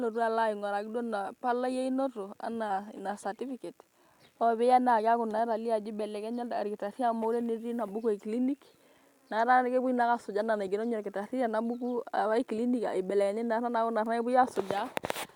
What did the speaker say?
,nilotu alo ainguraki ina palai einoto ana ina cerificate. ore piya naa keaku naa etalie ajo ibelekenya olkitari amu mokire naa etii ina buku e clinic. niaku etaa naa kepuoi ake asuj anaa enatejo ninye orkitari